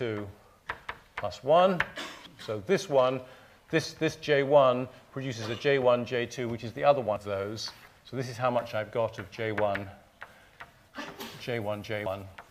plus 1. So this one, this, this J1 produces a J1, J2, which is the other one of those. So this is how much I've got of J1, J1, J1,